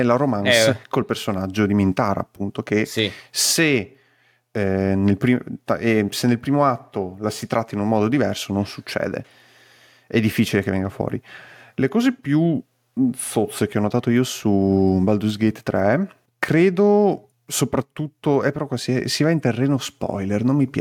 la romance eh. col personaggio di Mintara, appunto, che sì. se, eh, nel prim- eh, se, nel primo atto la si tratta in un modo diverso non succede, è difficile che venga fuori. Le cose più mm, sozze che ho notato io su Baldur's Gate 3, credo soprattutto, è però qua si, è, si va in terreno spoiler, non mi